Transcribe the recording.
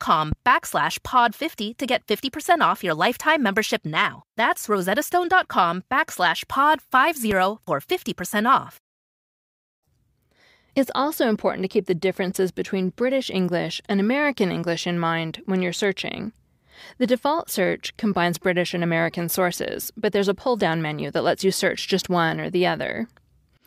backslash pod 50 to get 50% off your lifetime membership now. That's rosettastone.com backslash pod 50 for 50% off. It's also important to keep the differences between British English and American English in mind when you're searching. The default search combines British and American sources, but there's a pull down menu that lets you search just one or the other.